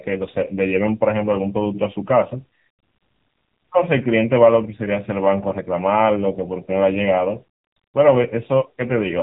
que lo se- le lleven, por ejemplo, algún producto a su casa. Entonces el cliente va a lo que sería hacia el banco a reclamarlo, que por qué no le ha llegado. Bueno, ve- eso, ¿qué te digo?